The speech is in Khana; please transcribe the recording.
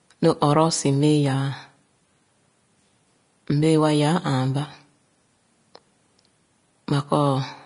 Lo ɔrɔɔsi m’bēē yaa, m’bēē wa yaa āān bā. Bakoo,